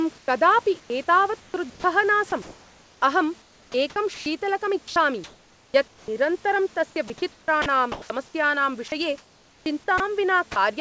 कदापि एतावत् क्रुद्धः नासम्। अहम् एकं शीतलकम् इच्छामि यत् निरन्तरं तस्य विचित्राणां समस्यानां विषये चिन्तां विना कार्यं